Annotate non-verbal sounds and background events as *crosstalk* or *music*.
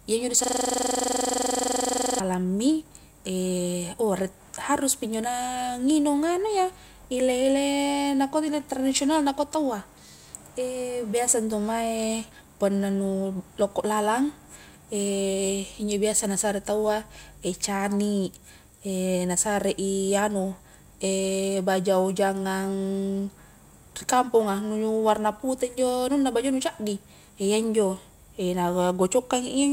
iyanjo disareangi, lalangmi, *hesitation* haruspi injo na nginung anu iya ile-ile nakua ile tradisional nakua taua, *hesitation* biasa ntu mae punna nu loko lalang, *hesitation* injo biasa nasare taua *hesitation* cani, *hesitation* nasarei anu, *hesitation* bajao jangang ri kamponga nu warna pute njo bajao na caddi, iya njo *hesitation* nagocokkangi iya